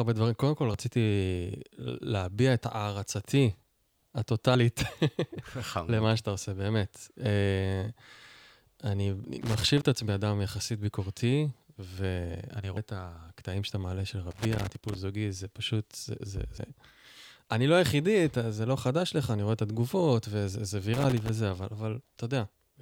הרבה דברים. קודם כל, רציתי להביע את הערצתי הטוטאלית למה שאתה עושה, באמת. אני מחשיב את עצמי אדם יחסית ביקורתי, ואני רואה את הקטעים שאתה מעלה של רביע, הטיפול זוגי, זה פשוט, זה, זה, זה... אני לא היחידי, זה לא חדש לך, אני רואה את התגובות, וזה ויראלי וזה, אבל, אבל אתה יודע,